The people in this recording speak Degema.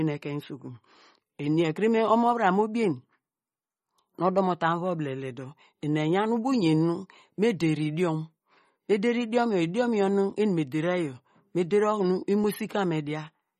ekien usokun ene a kuru nu omo vurom obien nu oda mote mu uvia obilele dor eni eyam ubo uyem nu ivi der` idiom, eder` te idiom yor idiom yor nu eni me dira yor nu der` okunu imesi kor me dia,